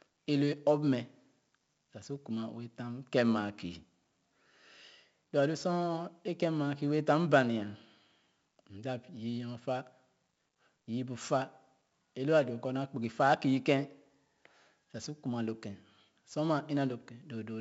é lo é ɔp mɛ sa su kuma ue tam kèn maa kii doo a lu sor é kén maa kii bu fa é lo a doo kɔ na kpugi ta a kii kén doo doo